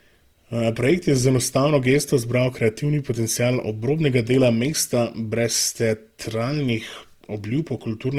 Projekt je z enostavno gesto zbral kreativni potencial obrobnega dela mesta, brez teatralnih obljub o kulturnem